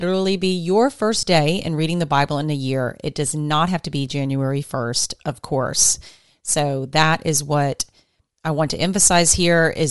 literally be your first day in reading the Bible in a year. It does not have to be January 1st, of course. So that is what I want to emphasize here is